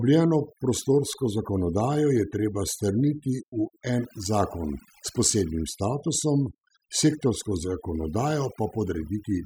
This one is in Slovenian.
Razdrobljeno prostorsko zakonodajo je treba strniti v en zakon s posebnim statusom, sektorsko zakonodajo pa podrediti